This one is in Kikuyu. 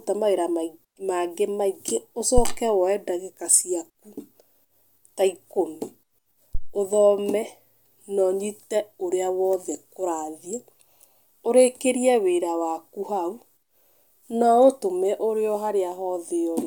mawĩra mangĩ maingĩ ũcoke ũke woe ndagĩka ciaku ta ikũmi ũthome ma ũnyite ũrĩa wothe kũrathiĩ ũrĩkĩrie wĩra waku hau na ũtũme ũrĩ o harĩa hothe ũrĩ,